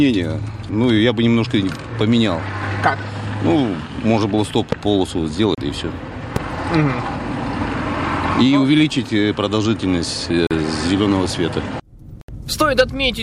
мнение, ну, я бы немножко поменял. Как? Ну, можно было стоп-полосу сделать, и все. Угу. И ну. увеличить э, продолжительность э, зеленого света. Стоит отметить,